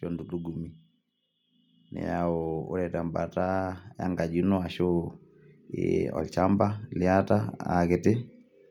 entulugumi. Niyau ore tembata enkaji ino ashu tolchamba liata aa kiti.